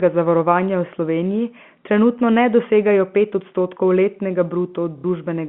zavarovanja v Sloveniji trenutno ne dosegajo pet odstotkov letnega bruto družbenega